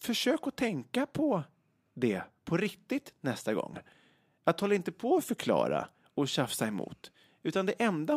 Försök att tänka på det på riktigt nästa gång. Att hålla inte på att förklara och tjafsa emot. Utan det enda